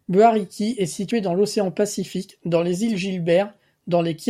Buariki est située dans l'océan Pacifique, dans les îles Gilbert, dans les